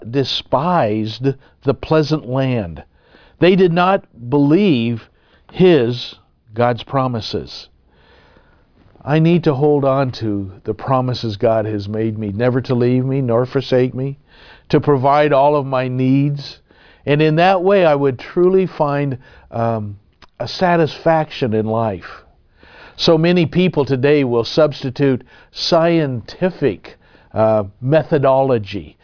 despised the pleasant land. They did not believe his, God's promises. I need to hold on to the promises God has made me, never to leave me nor forsake me, to provide all of my needs. And in that way, I would truly find um, a satisfaction in life. So many people today will substitute scientific uh, methodology,